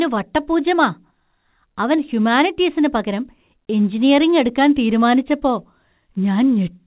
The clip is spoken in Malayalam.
വട്ടപ്പൂജ്യമാ. അവൻ ഹ്യുമാനിറ്റീസിന് പകരം എഞ്ചിനീയറിംഗ് എടുക്കാൻ തീരുമാനിച്ചപ്പോ ഞാൻ